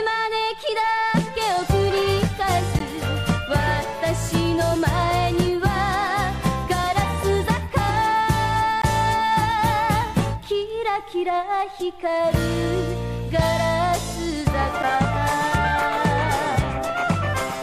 招きだけを繰り返す私の前にはガラス坂キラキラ光る